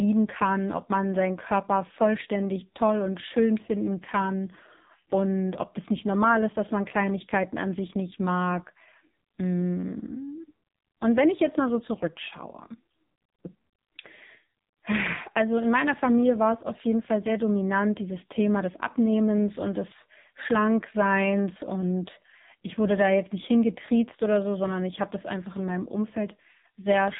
lieben kann, ob man seinen Körper vollständig toll und schön finden kann und ob das nicht normal ist, dass man Kleinigkeiten an sich nicht mag. Mm. Und wenn ich jetzt mal so zurückschaue. Also in meiner Familie war es auf jeden Fall sehr dominant, dieses Thema des Abnehmens und des Schlankseins und ich wurde da jetzt nicht hingetriezt oder so, sondern ich habe das einfach in meinem Umfeld sehr